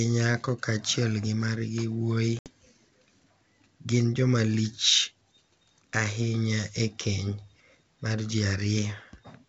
nyako kaachiel gi margi wuoyi gin jomalich ahiny e keny mar ji ariyogi.